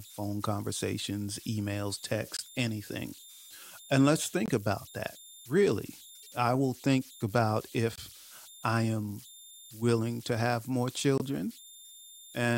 phone conversations, emails, texts, anything. And let's think about that. Really, I will think about if I am willing to have more children and